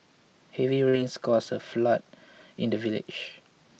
heavy rains caused a flood in the village